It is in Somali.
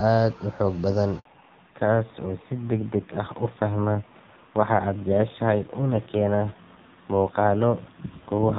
aad u xoog badan, kaas oo si degdeg ah u fahma waxa aad jeceshahay una keena muuqaallo kugu